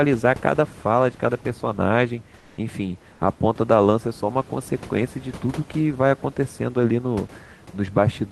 cada fala de cada personagem. Enfim, a ponta da lança é só uma consequência de tudo que vai acontecendo ali no, nos bastidores